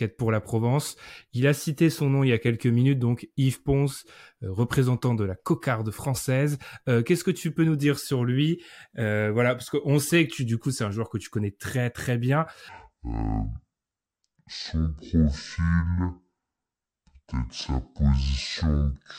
pour la Provence. Il a cité son nom il y a quelques minutes, donc Yves Ponce, euh, représentant de la cocarde française. Euh, qu'est-ce que tu peux nous dire sur lui euh, Voilà, parce qu'on sait que tu, du coup, c'est un joueur que tu connais très très bien. son profil, peut-être sa position que tu